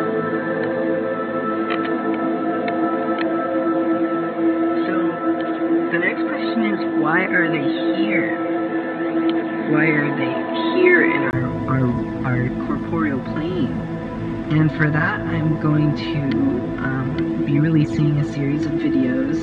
question is why are they here? Why are they here in our, our, our corporeal plane? And for that, I'm going to um, be releasing a series of videos.